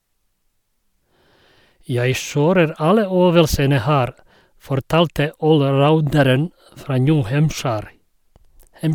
- Jeg kjører alle øvelsene her, fortalte allrounderen fra New Hampshire.